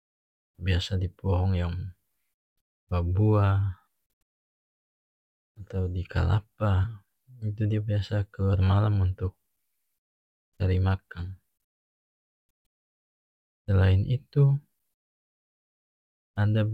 biasa dipohong yang babuah atau di kalapa itu biasa dia kaluar malam untuk cari makang selain itu ada